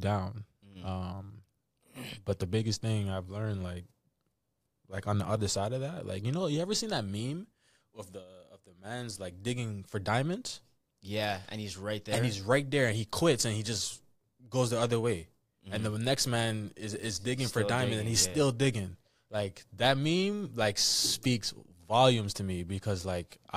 down. Mm. Um, but the biggest thing I've learned, like, like on the other side of that, like you know, you ever seen that meme of the the man's like digging for diamonds. Yeah, and he's right there. And he's right there, and he quits, and he just goes the other way. Mm-hmm. And the mm-hmm. next man is is digging still for diamonds, digging, and he's yeah. still digging. Like that meme, like speaks volumes to me because like I